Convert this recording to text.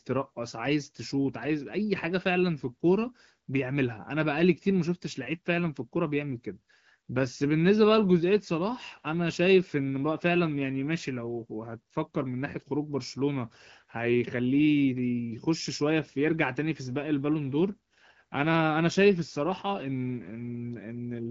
ترقص عايز تشوط عايز اي حاجه فعلا في الكوره بيعملها انا بقالي كتير ما شفتش لعيب فعلا في الكوره بيعمل كده بس بالنسبة بقى لجزئية صلاح أنا شايف إن بقى فعلا يعني ماشي لو هتفكر من ناحية خروج برشلونة هيخليه يخش شوية في يرجع تاني في سباق البالون دور أنا أنا شايف الصراحة إن إن إن